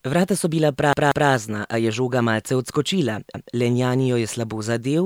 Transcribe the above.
Vrata so bila prazna, a je žoga malce odskočila, Lenjani jo je slabo zadel